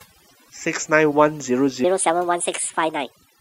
six nine one zero zero seven one six five nine